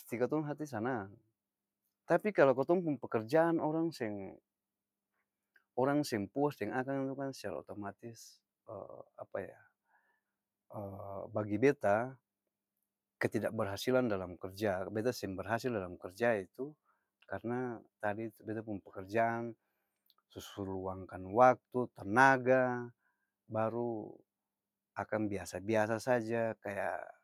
katong hati sanang, tapi kalo katong pung pekerjaan orang seng orang seng puas deng akang tu kan secara otomatis bagi beta, ketidak keberhasilan dalam kerja, beta seng berhasil dalam kerja itu, karna tadi tu beta pung pekerjaan su su luangkan waktu, tenaga, baru akang biasa-biasa saja, kaya